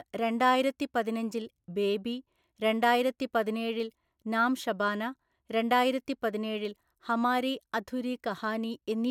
രണ്ടായിരത്തിപതിനഞ്ചില്‍ ബേബി, രണ്ടായിരത്തിപതിനേഴില്‍ നാം ഷബാന, രണ്ടായിരത്തിപതിനേഴില്‍ ഹമാരി അധുരി കഹാനി എന്നീ